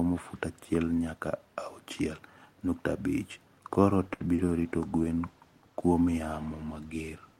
romo fut achiel nyaka achiel nukta abich. Kor ot biro rito gwen kuom yamo mager